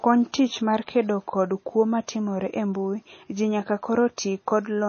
okony tich mar kedo kod kwo matimore e mbui, jii nyaka koro tii kod